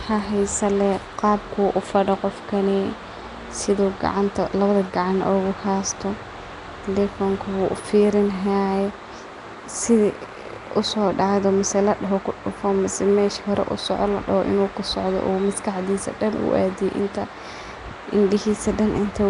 Waxa xiisa lee qaabka u fadiyo qofkaan sidhu lawadha gacan oo uhasto telephone ka oo ufirinayo sidhe usodacdo mise ladoxo kudufo mise meesha hoore usoco lodohoo inu usocdoo oo maskaxdisa daan oo aa dii inta. Indahisa daan intu